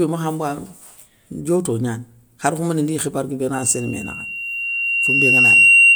makhanbanou, ndioto gnani, khar khoumbéné ndiya khibare guébé ransséne mé nakha, foumbé gana gna.